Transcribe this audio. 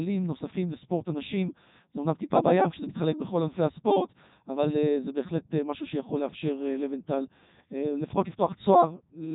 נוספים לספורט הנשים. זה אומנם טיפה בים כשזה מתחלק בכל ענפי הספורט, אבל זה בהחלט משהו שיכול לאפשר לבנטל לפחות לפתוח צוהר